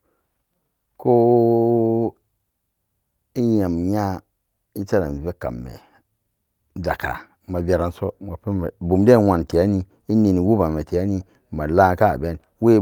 kooo i nyam isaran nvee kaman daka ma veranso bum deen iwanum teranni inirum wubanmeté ran ma kan kabven wee